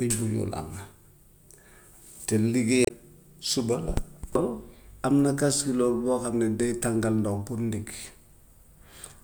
weñ bu ñuul am na, te liggéeyam suba la ba. Am na kastiloor boo xam ne day tàngal ndox pour nékki,